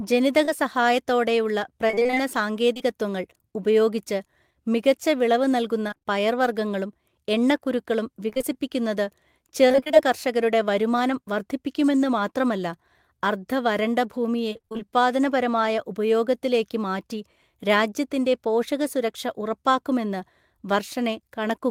ജനിതക സഹായത്തോടെയുള്ള പ്രജനന സാങ്കേതികത്വങ്ങൾ ഉപയോഗിച്ച് മികച്ച വിളവ് നൽകുന്ന പയർവർഗ്ഗങ്ങളും എണ്ണക്കുരുക്കളും വികസിപ്പിക്കുന്നത് ചെറുകിട കർഷകരുടെ വരുമാനം വർദ്ധിപ്പിക്കുമെന്ന് മാത്രമല്ല, അർദ്ധ വരണ്ട ഭൂമിയെ ഉൽപാദനപരമായ ഉപയോഗത്തിലേക്ക് മാറ്റി രാജ്യത്തിന്റെ പോഷക സുരക്ഷ ഉറപ്പാക്കുമെന്ന് വർഷനെ കണക്കുകൂട്ടി.